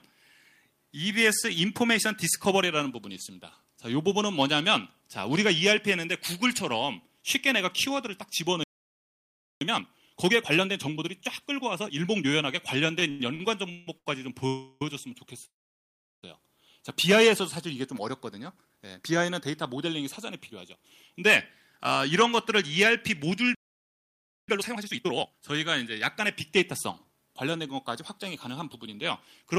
EBS 인포메이션 디스커버리라는 부분이 있습니다. 자, 이 부분은 뭐냐면 자, 우리가 ERP 했는데 구글처럼 쉽게 내가 키워드를 딱 집어넣으면 거기에 관련된 정보들이 쫙 끌고 와서 일목요연하게 관련된 연관 정보까지 좀 보여줬으면 좋겠어요. 자, BI에서도 사실 이게 좀 어렵거든요. 예, BI는 데이터 모델링이 사전에 필요하죠. 근데 아, 이런 것들을 ERP 모듈별로 사용하실 수 있도록 저희가 이제 약간의 빅데이터성 관련된 것까지 확장이 가능한 부분인데요. 그런 것들을